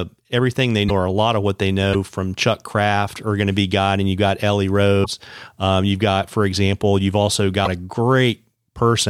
everything they or a lot of what they know from Chuck Kraft are going to be guiding. You've got Ellie Rhodes. Um, you've got, for example, you've also got a great person